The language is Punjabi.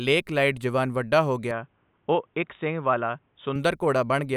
ਲੇਕ ਲਾਈਟਜਵਾਨ ਵੱਡਾ ਹੋ ਗਿਆ, ਉਹ ਇੱਕ ਸਿੰਙ ਵਾਲਾ ਸੁੰਦਰ ਘੋੜਾ ਬਣ ਗਿਆ